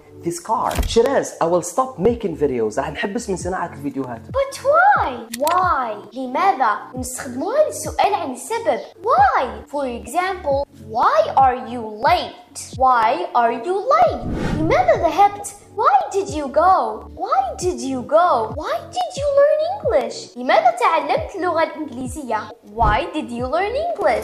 this car Shiraz I will stop making videos رح نحبس من صناعة الفيديوهات But why? Why? لماذا؟ نستخدموا هذا عن السبب Why? For example Why are you late? Why are you late? لماذا ذهبت? Why did you go? Why did you go? Why did you English? لماذا تعلمت اللغة الإنجليزية؟ Why did you learn English?